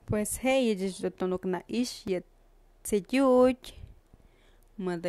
Pues jejëy ëch të nuk na i'ixë yë t'sëdyutë mëdë